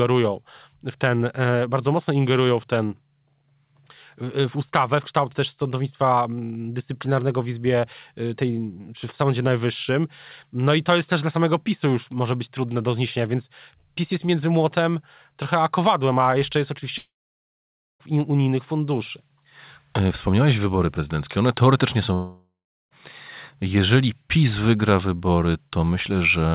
ingerują w ten, bardzo mocno ingerują w ten Y, w ustawę, w kształt też sądownictwa mm, dyscyplinarnego w Izbie y, tej, czy w Sądzie Najwyższym. No i to jest też dla samego PiSu już może być trudne do zniesienia, więc PiS jest między młotem trochę a kowadłem, a jeszcze jest oczywiście unijnych funduszy. E, wspomniałeś wybory prezydenckie. One teoretycznie są Jeżeli PiS wygra wybory, to myślę, że